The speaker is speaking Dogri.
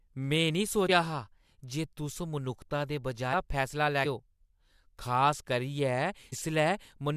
में नेईं सोचेआ हा जे तुस मनुक्खता दे बजाए दा फैसला लैगेओ, खास करियै जिसलै